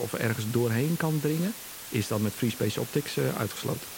of ergens doorheen kan dringen, is dat met FreeSpace Space Optics eh, uitgesloten.